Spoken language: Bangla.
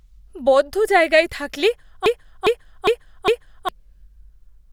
বদ্ধ জায়গায় থাকলে